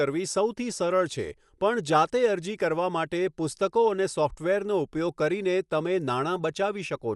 કરવી સૌથી સરળ છે પણ જાતે અરજી કરવા માટે પુસ્તકો અને સોફ્ટવેરનો ઉપયોગ કરીને તમે નાણાં બચાવી શકો